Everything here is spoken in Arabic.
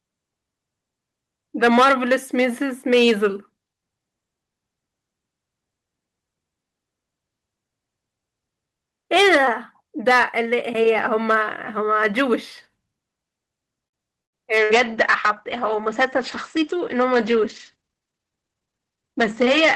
The Marvelous Mrs. Maisel ايه ده ده اللي هي هما هما جوش هي بجد احط هو مسلسل شخصيته ان هما جوش بس هي